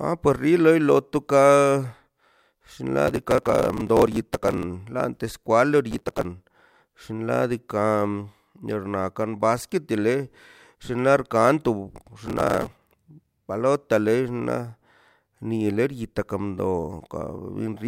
A par loi to ka xnaꞌ diikaꞌ ka doriete kan la teskwa rariete kan xinladika bernakan basketele xaꞌ kanto xnaꞌ palo te lex na le riete kom ka no